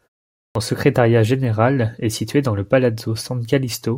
Son Secrétariat Général est situé dans le Palazzo San Calisto